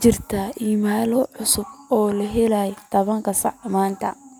jira iimaylo cusub oo la helay tobankii saac ee maanta